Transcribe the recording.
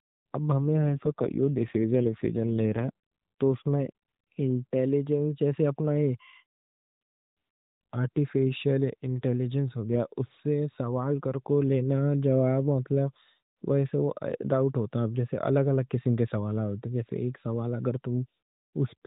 اب ہم ایسا کئی ڈیسیجن لے رہے۔ تو اس میں انٹیلیجنس، جیسے اپنا آرٹی فیشل انٹیلیجنس ہو گیا۔ اس سے سوال کرکو جواب لینا، وہ ایسا ڈاؤٹ ہوتا۔ جیسے الگ الگ کسی کے سوالات ہوتے۔ ایک سوال اگر اس